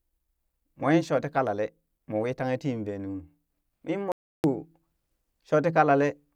moon yii shoo ti kalale mo wii tanghe tiin vee nunu in moo yayoo shoti kalale